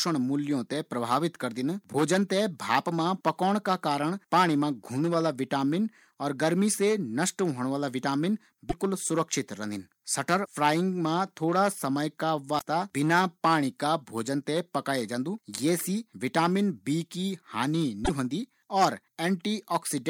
मूल्यों ते प्रभावित करदिन, भोजन ते भाप मा पकोंण पर वेका सभी पोषक तत्व बच्या रदिन भोजन ते करिक या तेल मा तली क ते भोजन का पोषक तत्व मा वसा की एक और परत चढी जांदी ज्वा शरीर